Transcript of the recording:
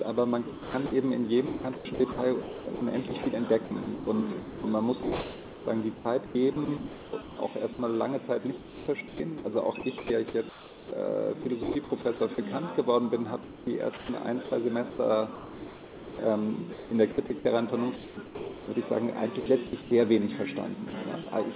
Aber man kann eben in jedem kantischen Detail unendlich viel entdecken. Und man muss sich sagen, die Zeit geben, auch erstmal lange Zeit nichts zu verstehen. Also auch ich, der ich jetzt äh, Philosophieprofessor für Kant geworden bin, habe die ersten ein, zwei Semester ähm, in der Kritik der Vernunft, würde ich sagen, eigentlich letztlich sehr wenig verstanden. Ja. Ich